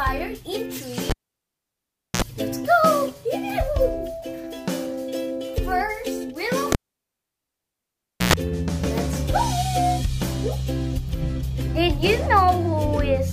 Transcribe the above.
in 3